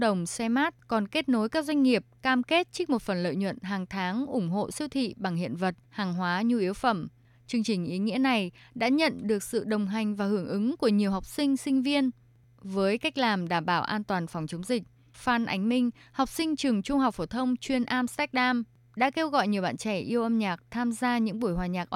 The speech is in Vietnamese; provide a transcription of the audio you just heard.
đồng xe mát còn kết nối các doanh nghiệp cam kết trích một phần lợi nhuận hàng tháng ủng hộ siêu thị bằng hiện vật, hàng hóa nhu yếu phẩm. Chương trình ý nghĩa này đã nhận được sự đồng hành và hưởng ứng của nhiều học sinh, sinh viên. Với cách làm đảm bảo an toàn phòng chống dịch, Phan Ánh Minh, học sinh trường trung học phổ thông chuyên Amsterdam, đã kêu gọi nhiều bạn trẻ yêu âm nhạc tham gia những buổi hòa nhạc